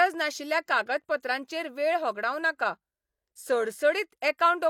नाशिल्ल्या कागदपत्रांचेर वेळ होगडाव नाका. सडसडीत अकावंट